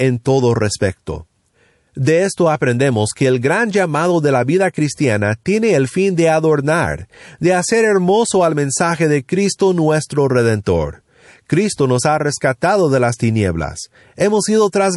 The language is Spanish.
en todo respecto. De esto aprendemos que el gran llamado de la vida cristiana tiene el fin de adornar, de hacer hermoso al mensaje de Cristo nuestro Redentor. Cristo nos ha rescatado de las tinieblas. Hemos sido